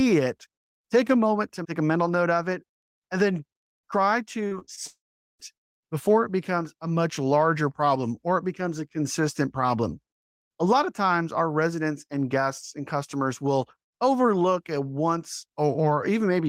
it, take a moment to take a mental note of it and then try to solve it before it becomes a much larger problem or it becomes a consistent problem. A lot of times, our residents and guests and customers will overlook at once or, or even maybe